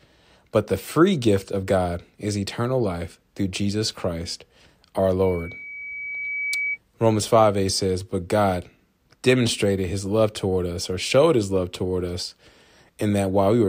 But the free gift of God is eternal life through Jesus Christ our Lord. Romans 5 8 says, But God demonstrated his love toward us, or showed his love toward us, in that while we were